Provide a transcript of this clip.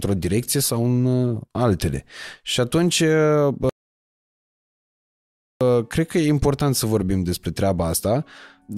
direcție sau în uh, altele. Și atunci, cred că e important să vorbim despre treaba asta,